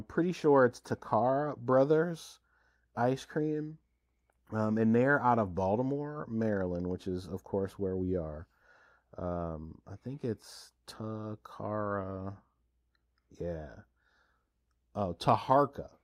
pretty sure it's Takara Brothers Ice Cream, um, and they're out of Baltimore, Maryland, which is of course where we are. Um, I think it's Takara. Yeah. Oh, Taharka.